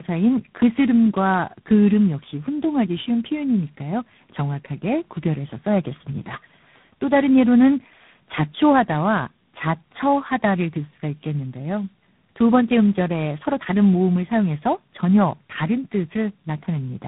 명사인 그스름과 그을음 역시 혼동하기 쉬운 표현이니까요. 정확하게 구별해서 써야겠습니다. 또 다른 예로는 자초하다와 자처하다를 들 수가 있겠는데요. 두 번째 음절에 서로 다른 모음을 사용해서 전혀 다른 뜻을 나타냅니다.